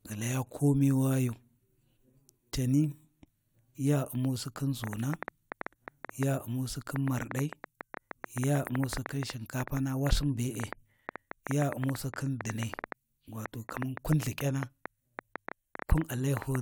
ghi laya komi wayu, cani ya U’musi khin ʒuna, ya U’musi khin marɗai, ya U’musi khin shinkapana wasin be’e, ya U’musi khin dinnai, wato kaman kun lhiƙyana, kun allanyapona,